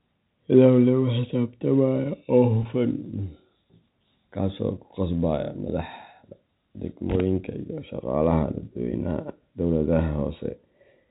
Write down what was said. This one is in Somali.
nidaam lagu xisaabtamayo oo hufan, kaas oo ku qasbaya madaxda degmooyinka iyo shaqaalaha dowladaha hoose